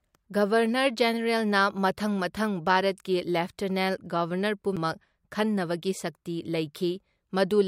governor ꯖꯦꯅꯔꯦꯜꯅ ꯃꯊꯪ ꯃꯊꯪ ꯚꯥꯔꯠꯀꯤ ꯂꯦꯐꯇꯅꯦꯟꯠ ꯒꯕꯔꯅꯔ ꯄꯨꯝꯅꯃꯛ ꯈꯟꯅꯕꯒꯤ ꯁꯛꯇꯤ ꯂꯩꯈꯤ, ꯃꯗꯨ